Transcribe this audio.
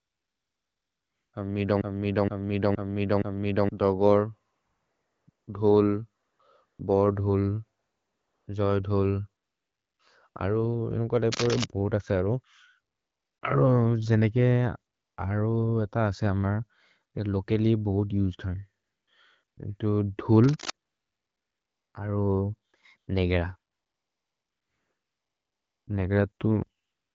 मिदोन्गो, दगोर्, धोल्, बोर् धोल्, जोय् धोल्, अरु, हिन्ग परे भोद् असे अरु, अरु जनके अरु एत असे अमर् लोकेलि भोद् उसेधन् धोल् अरु नेगेर।